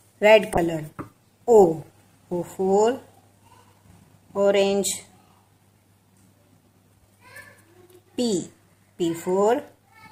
red color O o4 orange P P four.